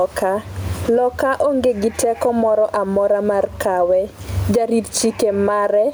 Loka, Loka onge gi teko moro amora mar kawe," jarit chike mare